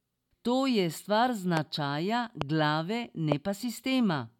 To je stvar značaja, glave, ne pa sistema.